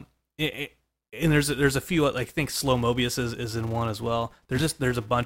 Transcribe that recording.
it, it, and there's a, there's a few I think Slow Mobius is, is in one as well. There's just there's a bunch